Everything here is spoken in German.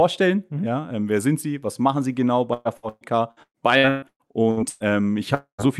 vorstellen. Mhm. Ja, ähm, wer sind Sie? Was machen Sie genau bei der VDK Bayern? Und ähm, ich so viele